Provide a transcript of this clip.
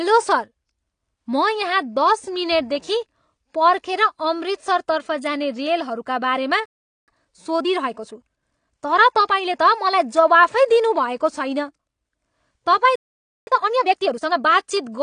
Hello sir! म यहाँ दस मिनेटदेखि पर्खेर अमृतसरतर्फ जाने रेलहरूका बारेमा सोधिरहेको छु तर तपाईँले त मलाई जवाफै दिनुभएको छैन। तपाईँ त अन्य व्यक्तिहरूसँग बातचित